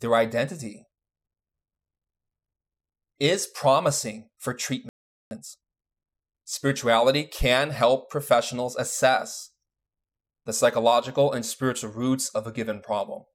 their identity is promising for treatments. Spirituality can help professionals assess the psychological and spiritual roots of a given problem.